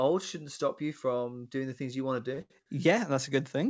old shouldn't stop you from doing the things you want to do? Yeah, that's a good thing.